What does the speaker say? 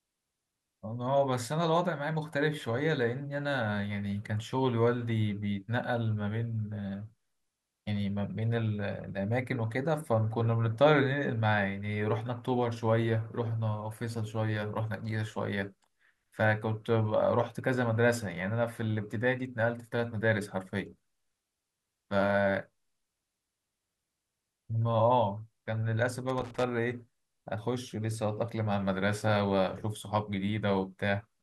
اه آه، بس انا الوضع معايا مختلف شوية لان انا يعني كان شغل والدي بيتنقل ما بين آه، يعني ما بين ال- الأماكن وكده فكنا بنضطر ننقل معاه يعني رحنا أكتوبر شوية رحنا فيصل شوية رحنا الجيزة شوية فكنت ب- رحت كذا مدرسة يعني أنا في الابتدائي دي اتنقلت في ثلاث مدارس حرفيا ف ما اه كان للأسف بقى بضطر إيه أخش لسه أتأقلم على المدرسة وأشوف صحاب جديدة وبتاع